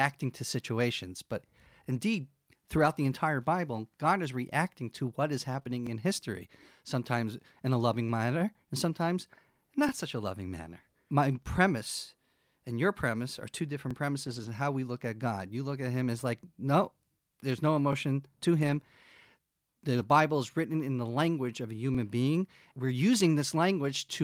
reacting to situations. But indeed, throughout the entire Bible, God is reacting to what is happening in history, sometimes in a loving manner, and sometimes not such a loving manner my premise and your premise are two different premises Is how we look at God. You look at him as like, no, there's no emotion to him. The Bible is written in the language of a human being. We're using this language